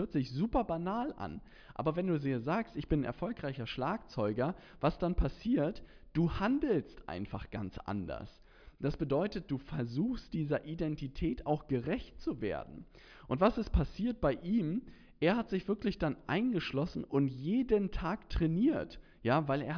hört sich super banal an. Aber wenn du dir sagst, ich bin ein erfolgreicher Schlagzeuger, was dann passiert? Du handelst einfach ganz anders. Das bedeutet, du versuchst dieser Identität auch gerecht zu werden. Und was ist passiert bei ihm? Er hat sich wirklich dann eingeschlossen und jeden Tag trainiert. Ja, weil er